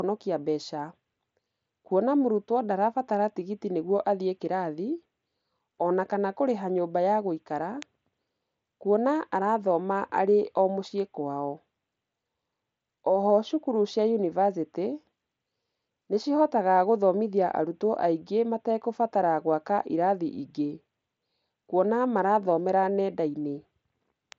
kũhonokia mbeca kwona mũrutũo ndarabatara tigiti nĩguo athiĩ kĩrathi, ona kana kũrĩha nyũmba ya gũikara kũona arathoma arĩ o muciĩ kwao. Oho cukuru cia yunivasĩtĩ, nĩcihotaga gũthomithia arutwo aingĩ mategũbatara gwaka irathi ingĩ, kwona marathomera nenda-inĩ.